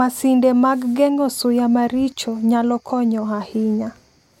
Masinde mag geng'o suya maricho nyalo konyo ahinya.